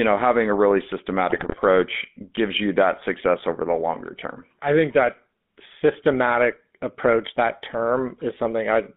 know having a really systematic approach gives you that success over the longer term i think that systematic approach that term is something I'd